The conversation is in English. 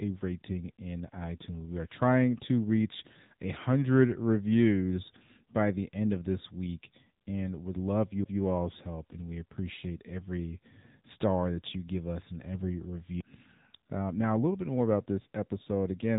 a rating in iTunes. We are trying to reach a hundred reviews by the end of this week, and would love you all's help. And we appreciate every star that you give us and every review. Um, now, a little bit more about this episode. Again,